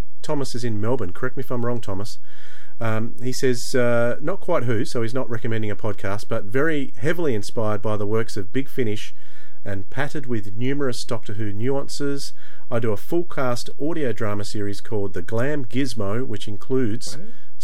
Thomas is in Melbourne. Correct me if I'm wrong, Thomas. Um, he says, uh, not quite who, so he's not recommending a podcast, but very heavily inspired by the works of Big Finish and patterned with numerous Doctor Who nuances. I do a full cast audio drama series called The Glam Gizmo, which includes what?